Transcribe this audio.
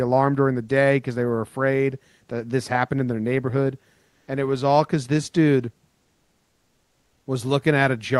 alarm during the day because they were afraid that this happened in their neighborhood. And it was all because this dude was looking at a jar